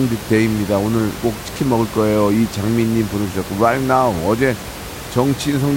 데이입니다. 오늘 꼭 치킨 먹을 거예요. 이 장미님 보내주셨고 right now 어제 정치인